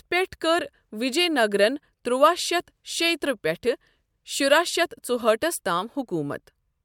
پٮ۪ٹھ کٔر وِجےنَگرَن ترٚواہ شتھ شییِہ ترٚہ پٮ۪ٹھہٕ شُراہ شتھ ژوہٲٹھس تام حُکوٗمَت ۔